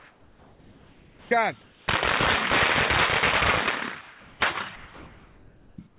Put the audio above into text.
God.